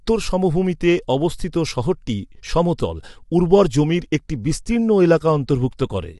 উত্তর সমভূমিতে অবস্থিত শহরটি সমতল, উর্বর জমির একটি বিস্তীর্ণ এলাকা অন্তর্ভুক্ত করে।